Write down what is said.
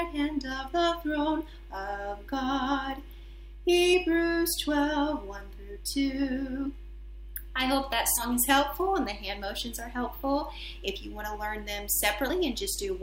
hand of the throne of God. Hebrews 12 1 through 2. I hope that song is helpful and the hand motions are helpful. If you want to learn them separately and just do